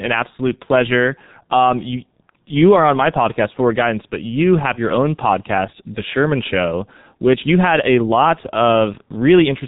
an absolute pleasure. Um, you, you are on my podcast, Forward Guidance, but you have your own podcast, The Sherman Show, which you had a lot of really interesting